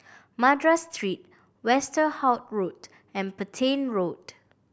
Madras Street Westerhout Road and Petain Road